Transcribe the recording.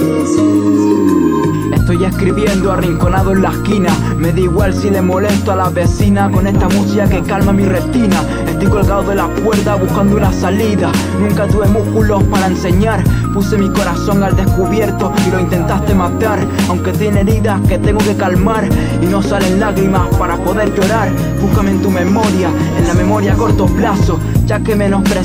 escribiendo arrinconado en la esquina Me da igual si le molesto a la vecina Con esta música que calma mi retina Estoy colgado de la cuerda buscando una salida Nunca tuve músculos para enseñar Puse mi corazón al descubierto y lo intentaste matar Aunque tiene heridas que tengo que calmar Y no salen lágrimas para poder llorar Búscame en tu memoria, en la memoria a corto plazo ya que menospreciaste